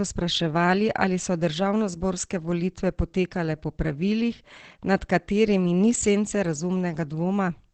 spraševali, ali so državnozborske volitve potekale po pravilih, nad katerimi ni sence razumnega dvoma?